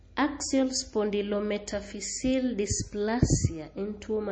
Axial spondylometaphyseal dysplasia en tuwo